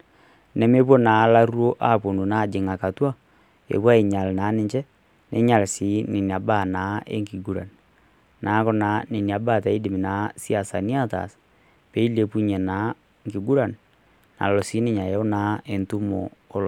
nemepuo naa laruok ajingaki atua nepuo ainyal ninche ninyel sii nena baa naa enkigura naaku naa nena baa eidim siasani aatas pee eilepunyie naa nkiguran nalo siininye ayau entumo